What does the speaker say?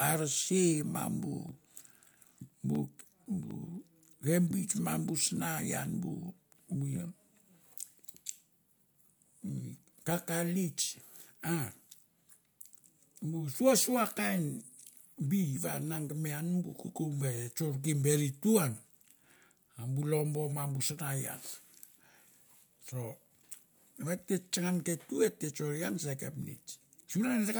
Arsi, ma bu bu bu kabis ma bu sna ian bu vin, mi kakalits bu sua kain bi va geme ian bu kokou ber an e tsorke be i tu an, a bu lombo ma bu sna ian. So evoi et te tsanga ian ke tu, et te tsorke ian ke kapnets, sunan e takap